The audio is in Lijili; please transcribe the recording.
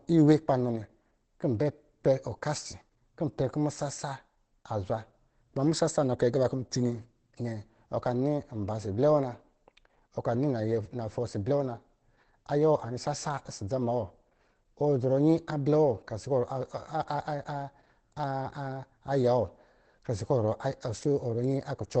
iwe kɔ̄ ba nɔ nnɛ, kɔ̄ nbɛ pɛ okasi kɔ̄ pɛ kɔ masasa adɔ̄ zwa nɔ musasa kɛ agā ban kɔ̄ tsenennɛ ɔ ka nɔ nba ɔsɔ̄ blɛ wɔ na, ɔka nɔ na tɔ̄ ɔsɔ̄ blɛ wɔ na ayɛ wɔ anɔ sasa ɔsɔ̌ dza ma wɔ, ɔ zɔrɔ yi ya wɔ karisi kɔ̄ ɔ zɔrɔ nyi kucɔ